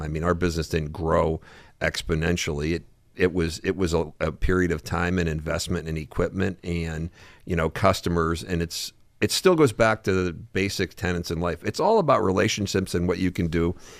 I mean, our business didn't grow exponentially. It it was it was a, a period of time and investment in equipment and you know customers, and it's it still goes back to the basic tenets in life. It's all about relationships and what you can do.